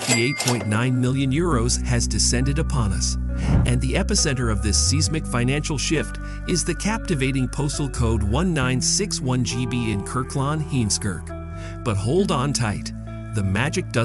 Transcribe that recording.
58.9 million euros has descended upon us. And the epicenter of this seismic financial shift is the captivating postal code 1961GB in Kirkland, Heemskerk. But hold on tight, the magic